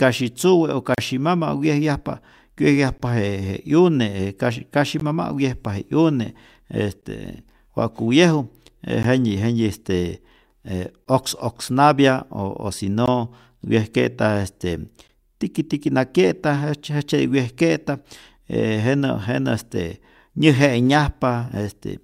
kasyi tzu'we o kasyi mama wyejyajpa wyejyajpa je je 'yune e kasyi kasyi mama' wyejpa je 'yune, este wa'ku wyeju jentyi jentyi este e oks oks napya o o si no wyejke'ta este tikitikinakye'ta jejtzye jejtzyeti wyejke'ta, jenä jenä este nyäje'nyajpa este